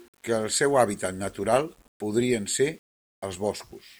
que el seu hàbitat natural podrien ser els boscos.